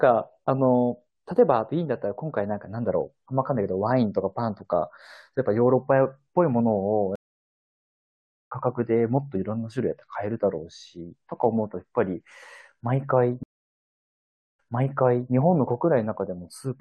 か、あの、例えばビーンだったら今回なんかなんだろう、あんまわかんないけど、ワインとかパンとか、やっぱヨーロッパっぽいものを、や価格でもっといろんな種類やって買えるだろうし、とか思うと、やっぱり毎回日本の国内の中でもスーパ